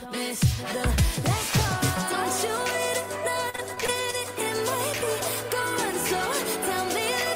miss the last call Don't you wait another minute, it might be gone So tell me that